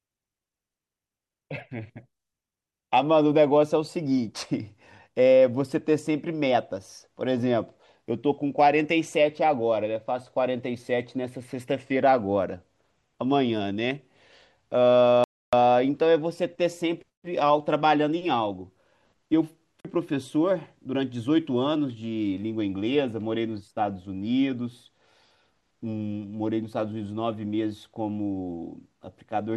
Ah, mano, o negócio é o seguinte: é você ter sempre metas. Por exemplo, eu tô com 47 agora, né? Faço 47 nessa sexta-feira agora, amanhã, né? Ah, então é você ter sempre algo trabalhando em algo. Eu fui professor durante 18 anos de língua inglesa, morei nos Estados Unidos um- morei nos Estados Unidos nove meses como aplicador